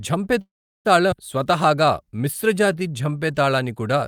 ఝంపె తాళం స్వతహాగా మిశ్ర జాతి ఝంపె తాళాన్ని కూడా